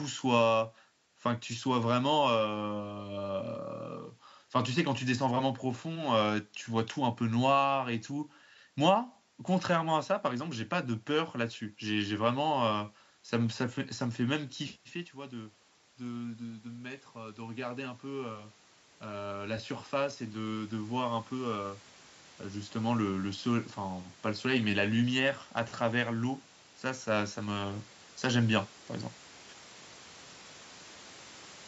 soit, enfin que tu sois vraiment, euh, enfin tu sais quand tu descends vraiment profond, euh, tu vois tout un peu noir et tout. Moi, contrairement à ça, par exemple, j'ai pas de peur là-dessus. J'ai, j'ai vraiment, euh, ça me, ça fait, ça me fait même kiffer, tu vois, de, de, de, de me mettre, euh, de regarder un peu euh, euh, la surface et de, de voir un peu euh, justement le, le soleil, enfin pas le soleil, mais la lumière à travers l'eau. Ça, ça, ça me, ça j'aime bien, par exemple.